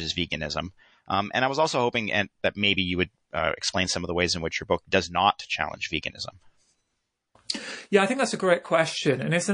veganism. Um, and I was also hoping and, that maybe you would uh, explain some of the ways in which your book does not challenge veganism? Yeah, I think that's a great question. And it's an